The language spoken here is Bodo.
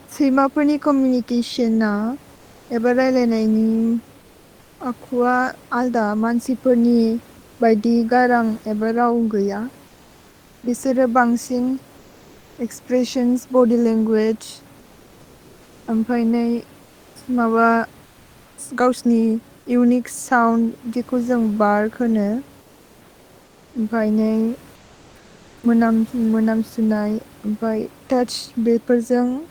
त्सेम प्रएनि कोम्मुनिकिस्ये न एब रैलेइनैनिम्। अ कुअ अल्द मान्सि प्रएनि बैदि गरन्ग् एब रौन्गुइअ। भिसेर बन्सिन् एक्स्प्रेस्सिओन्स् बोद्य् लन्गुअगे। अम्पैने स्मव स्गौस्नि इउनिक् सोउन्द् दिकुजेन्ग् बर् कोने। अम्पैने मोनम् सुनय्। अम्पैने तोउछ् बिल्पर् जन्ग्